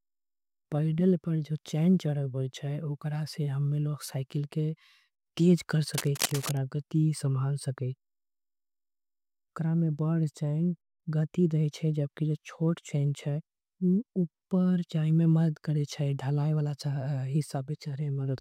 पैडल से। साइकिल के तेज करे छे ओकरा में बढ़ चैन छे जो। ओकरा के गति आऊ ढलान में चढ़े में मदद